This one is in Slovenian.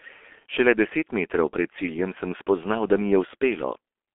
Šele deset metrov pred ciljem sem spoznal, da mi je uspelo.